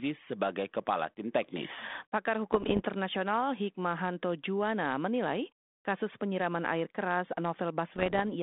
Aziz sebagai kepala tim teknis. Pakar hukum internasional Hikmahanto Juwana menilai kasus penyiraman air keras novel Baswedan